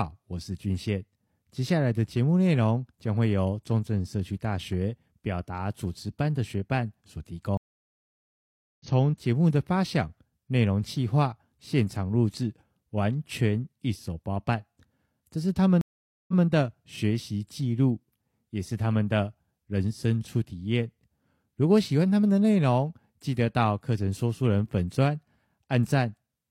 好，我是俊宪。接下来的节目内容将会由中正社区大学表达主持班的学伴所提供。从节目的发想、内容企划、现场录制，完全一手包办。这是他们的学习记录，也是他们的人生初体验。如果喜欢他们的内容，记得到课程说书人粉专按赞